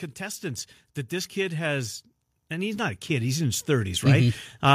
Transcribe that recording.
contestants that this kid has, and he's not a kid. He's in his thirties, right? Mm-hmm.